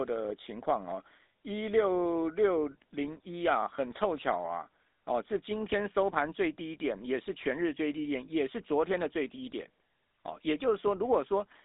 的情况啊。一六六零一啊，很凑巧啊，哦，是今天收盘最低点，也是全日最低点，也是昨天的最低点，哦，也就是说，如果说，